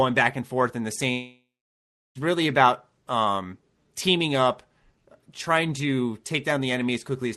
going back and forth in the same really about um, teaming up, trying to take down the enemy as quickly as